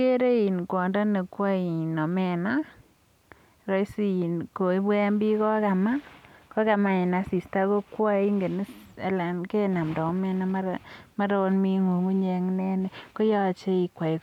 Okere kwondo nekwoe omena, roisi koibu en bii kokamaa, kokamaa en asista kokwoe ingen iis alaan kenamnda omena maran ot mii ng'ung'unyek, nee, koyoche ikwai